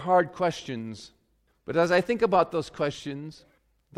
hard questions. But as I think about those questions,